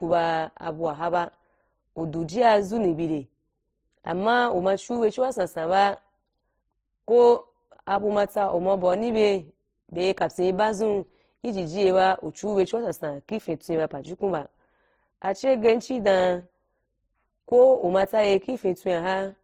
ba bu wahaba, udu jiya zu ni bire? Amma uma chi’u bechu wasansan ba, ko abu matsɛ ums ba’uni ibe, be kapti ba ziu, ijiji ye ba, u chu be chu wasansan ki fintwen ba. Che’ge chi dan ko uma tsaye ki fintwen ha,